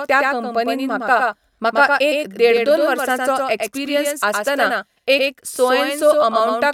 त्या कंपनीन म्हाका, म्हाका एक देड दोन वर्सांचो एक्सपिरियन्स आसताना एक सो एन सो अमावण्टा